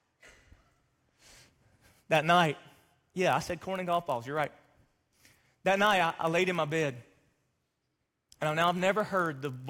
That night, yeah, I said corn and golf balls, you're right. That night, I, I laid in my bed, and I've now I've never heard the